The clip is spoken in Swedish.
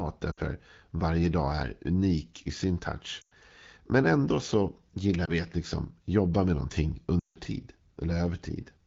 Därför varje dag är unik i sin touch. Men ändå så gillar vi att liksom jobba med någonting under tid. Eller över tid.